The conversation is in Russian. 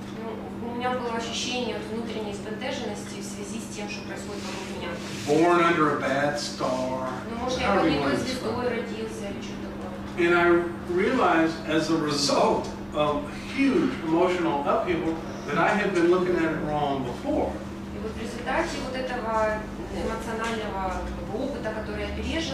Born under a bad star. And I realized as a result of huge emotional upheaval, that I had been looking at it wrong before. И вот в результате вот этого эмоционального опыта, который я пережил,